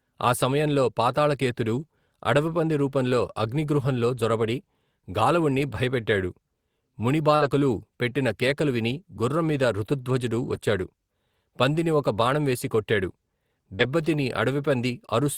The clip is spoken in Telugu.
ఆ సమయంలో, పాతాళకేతుడు, అడవి పంది రూపంలో అగ్నిగృహంలో జొరబడి గాలవుణ్ణి భయపెట్టాడు, మునిబాలకులు పెట్టిన కేకలు విని, గుర్రంమీద ఋతుధ్వజుడు వచ్చాడు, పందిని ఒక బాణంవేసి కొట్టాడు, దెబ్బతిని అడవి పంది అరుస్తూ